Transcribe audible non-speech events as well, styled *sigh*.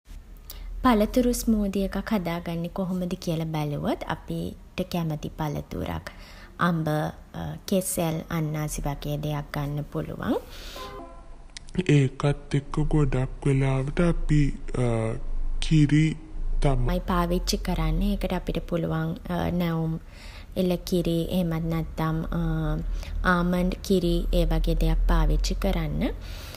පළතුරු ස්මූදි එකක් හදාගන්නේ කොහොමද කියලා බැලුවොත්, අපිට *hesitation* කැමති පළතුරක් අඹ, කෙසෙල්, අන්නාසි වගේ දෙයක් ගන්න පුළුවන්. ඒකත් එක්ක ගොඩක් වෙලාවට අපි *hesitation* කිරි තමයි පාවිච්චි කරන්නේ. ඒකට අපිට පුළුවන් *hesitation* නැවුම් එළකිරි *hesitation* එහෙමත් නැත්තම් ආමන්ඩ් කිරි ඒ වගේ දෙයක් පාවිච්චි කරන්න.